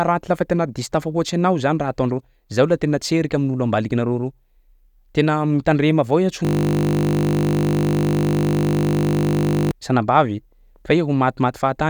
raty lafa diso tafahoatry anao zany raha ataondreo zao lahy tena tserika amin'olo ambaliky nareo reo. Tena mitandrema avao iha tso sanabavy fa iha ho matimaty fahatany